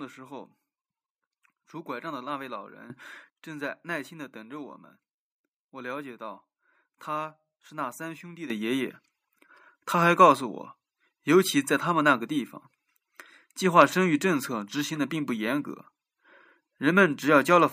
的时候，拄拐杖的那位老人正在耐心的等着我们。我了解到，他。是那三兄弟的爷爷，他还告诉我，尤其在他们那个地方，计划生育政策执行的并不严格，人们只要交了